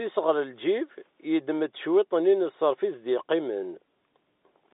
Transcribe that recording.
ɣer lǧib, yeddem-d cwiṭ-nni n ṣṣarf is-d-yeqqimen.